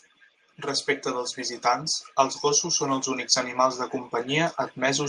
Respecte dels visitants, els gossos són els únics animals de companyia admesos al